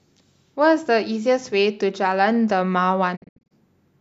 what is the easiest way to Jalan Dermawan